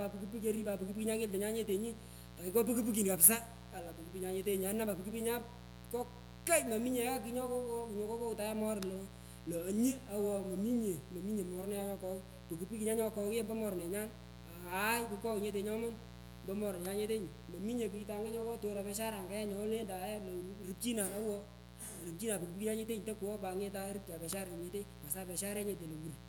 pat puki puki noni ori pat puki puki nyan nyetenyu takipka puki pukini kapsa alan puki pukinyan nyetenyu akanaman pukipukiinyan kakay mominye ye kugh nyoko kokokoghena ye morun lo lo onyi awowowo mominye mominye morune nyan nyokogh puki pukinyan ye nyokogh ombo morunenyan kukogh nyete nyoman ompo morunenyan nyetenyu mominye kitenge nyokutoron biashara anga ye nyolentange orupchina ni awo rupchina puki pukinyan nyetenyu tokogho ghetan rupchina puki pukinyan rupchin biasharenya mpowolo piashare nyete lowur.